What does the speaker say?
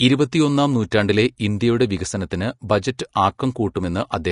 ഇരുപത്തിയൊന്നാം നൂറ്റാണ്ടിലെ ഇന്ത്യയുടെ വികസനത്തിന് ബജറ്റ് ആക്കം കൂട്ടുമെന്ന്